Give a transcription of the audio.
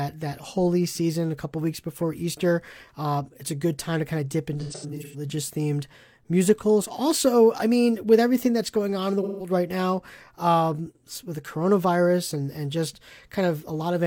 that that holy season a couple weeks before easter uh, it's a good time to kind of dip into some of these religious themed musicals also i mean with everything that's going on in the right now um, with the coronavirus and, and just kind of a lot of